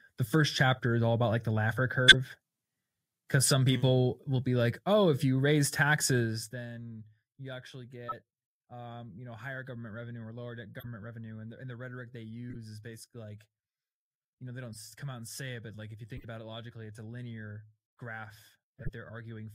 The first chapter is all about like the Laffer curve because some hmm. people will be like, oh, if you raise taxes, then you actually get um, you know higher government revenue or lower government revenue, and the, and the rhetoric they use is basically like, you know, they don't come out and say it, but like if you think about it logically, it's a linear graph that they're arguing